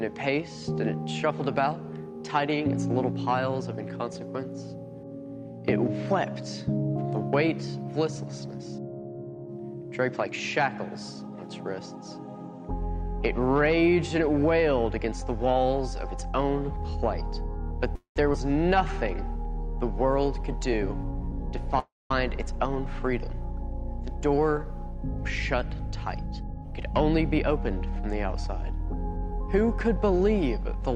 it paced and it shuffled about, tidying its little piles of inconsequence. It wept from the weight of listlessness draped like shackles on its wrists. It raged and it wailed against the walls of its own plight, but there was nothing the world could do to find its own freedom. The door was shut tight, it could only be opened from the outside. Who could believe the